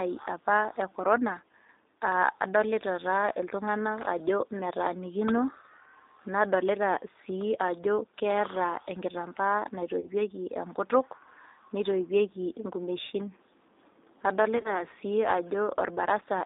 e corona , naa adolita taa iltunganak ajo metaanikino , nadolita sii ajo keeta enkitambaa naitoipieki enkutuk nitoipieki nkumeshin. Adolita sii ajoorbarasa